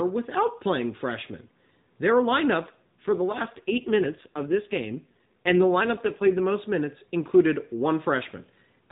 without playing freshmen their lineup for the last eight minutes of this game, and the lineup that played the most minutes included one freshman.